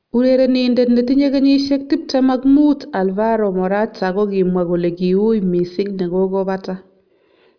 Urenenindet netinye kenyishek tip tem ak mut Alvaro Morata kokimwa kole ki ui missing nekokobata.